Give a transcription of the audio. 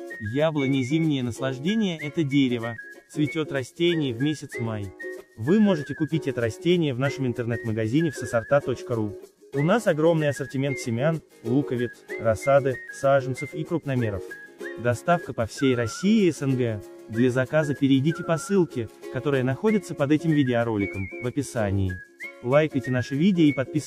Яблони зимние наслаждения это дерево. Цветет растение в месяц май. Вы можете купить это растение в нашем интернет-магазине в сосорта.ру. У нас огромный ассортимент семян, луковиц, рассады, саженцев и крупномеров. Доставка по всей России и СНГ. Для заказа перейдите по ссылке, которая находится под этим видеороликом, в описании. Лайкайте наши видео и подписывайтесь